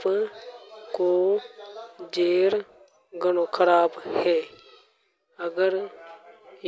को जहर घनो खराब रे। अगर